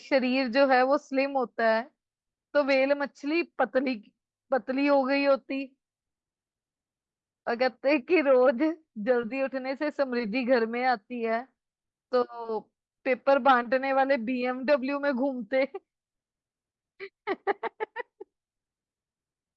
शरीर जो है वो स्लिम होता है तो व्हेल मछली पतली पतली हो गई होती और कहते हैं कि रोज जल्दी उठने से समृद्धि घर में आती है तो पेपर बांटने वाले बीएमडब्ल्यू में घूमते